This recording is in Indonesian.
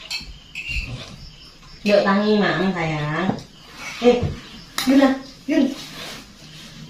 Dựa tăng y mạng thầy hả? Ê, Duyên là, Duyên